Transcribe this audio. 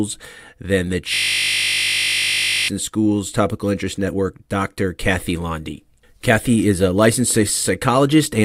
than the in Schools Topical Interest Network, Dr. Kathy Laundy. Kathy is a licensed psychologist and